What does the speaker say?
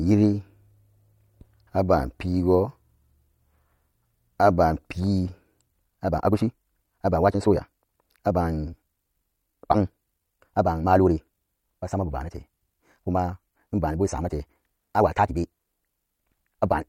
yiri aba'an pigo aba'an pii aba'an agushi aba'an waken suya aba'an kbpang aba'an maleri pat samabu banate kuma inba'anibo samate awa takibe aba'an